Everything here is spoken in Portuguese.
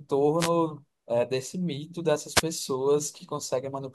torno eh, desse mito dessas pessoas que conseguem manipular